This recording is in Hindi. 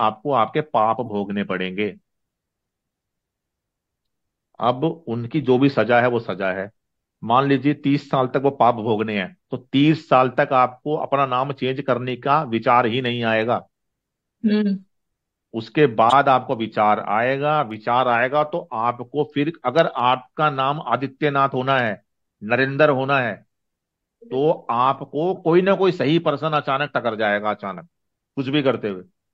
आपको आपके पाप भोगने पड़ेंगे अब उनकी जो भी सजा है वो सजा है मान लीजिए तीस साल तक वो पाप भोगने हैं तो तीस साल तक आपको अपना नाम चेंज करने का विचार ही नहीं आएगा हम्म। उसके बाद आपको विचार आएगा विचार आएगा तो आपको फिर अगर आपका नाम आदित्यनाथ होना है नरेंद्र होना है तो आपको कोई ना कोई सही पर्सन अचानक टकर जाएगा अचानक कुछ भी करते हुए